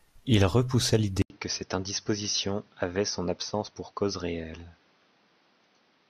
Il repoussa l'idée que cette indisposition avait son absence pour cause réelle.